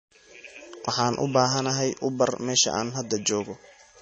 Waxaan u baahanahay uber meesha aan hadda joogo